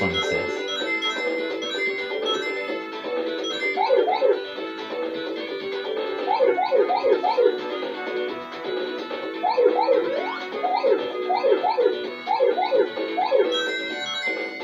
one this is.